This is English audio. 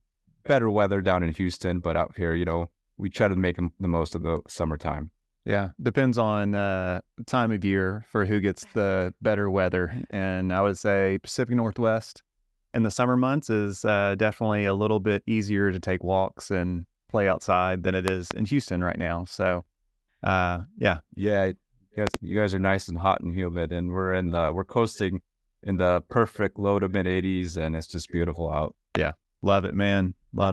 better weather down in Houston, but out here, you know, we try to make the most of the summertime. Yeah, depends on uh, time of year for who gets the better weather, and I would say Pacific Northwest in the summer months is uh, definitely a little bit easier to take walks and play outside than it is in Houston right now. So, uh, yeah, yeah, guys, you guys are nice and hot and humid, and we're in the we're coasting in the perfect low to mid 80s, and it's just beautiful out. Yeah, love it, man, love